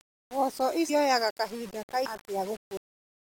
Mboco ici cioyaga kahinda kaigana atĩa gũkũra.